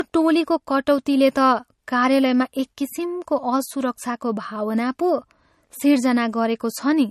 टोलीको कटौतीले त कार्यालयमा एककिसिमको असुरक्षाको भावना पो सिर्जना गरेको छ नि।